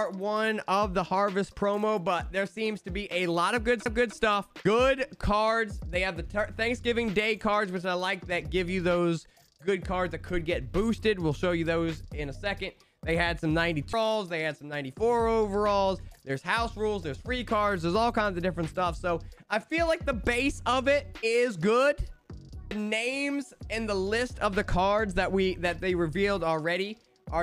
one of the harvest promo but there seems to be a lot of good stuff good cards they have the thanksgiving day cards which i like that give you those good cards that could get boosted we'll show you those in a second they had some 92 overalls they had some 94 overalls there's house rules there's free cards there's all kinds of different stuff so i feel like the base of it is good names and the list of the cards that we that they revealed already are